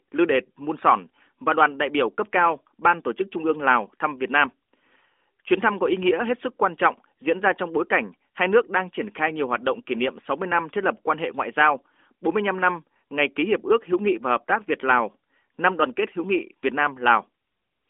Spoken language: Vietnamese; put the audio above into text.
Lư Đệt Mun Sòn và đoàn đại biểu cấp cao Ban Tổ chức Trung ương Lào thăm Việt Nam. Chuyến thăm có ý nghĩa hết sức quan trọng diễn ra trong bối cảnh hai nước đang triển khai nhiều hoạt động kỷ niệm 60 năm thiết lập quan hệ ngoại giao, 45 năm ngày ký hiệp ước hữu nghị và hợp tác Việt Lào, năm đoàn kết hữu nghị Việt Nam Lào.